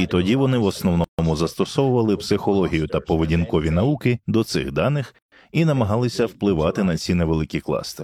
і тоді вони в основному застосовували психологію та поведінкові науки до цих даних і намагалися впливати на ці невеликі кластери.